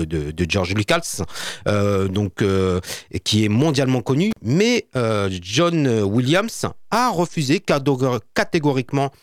de George Lucas, donc qui est mondialement connu. Mais John Williams a refusé catégoriquement